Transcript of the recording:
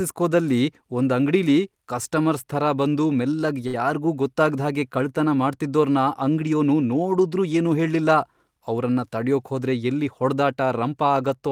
ಫ್ರಾನ್ಸಿಸ್ಕೋದಲ್ಲಿ ಒಂದ್ ಅಂಗ್ಡಿಲಿ ಕಸ್ಟಮರ್ಸ್ ಥರ ಬಂದು ಮೆಲ್ಲಗ್ ಯಾರ್ಗೂ ಗೊತ್ತಾಗ್ದ್ಹಾಗೆ ಕಳ್ತನ ಮಾಡ್ತಿದ್ದೋರ್ನ ಅಂಗ್ಡಿಯೋನು ನೋಡುದ್ರೂ ಏನೂ ಹೇಳ್ಲಿಲ್ಲ, ಅವ್ರನ್ನ ತಡ್ಯೋಕ್ ಹೋದ್ರೆ ಎಲ್ಲಿ ಹೊಡ್ದಾಟ, ರಂಪ ಆಗತ್ತೋ